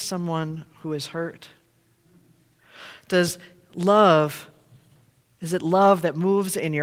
someone who is hurt? Does love, is it love that moves in your